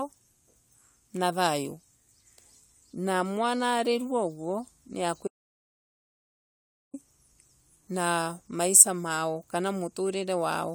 na ina thayo. Na mwana arirwa uguo niakuigwa na maisa mao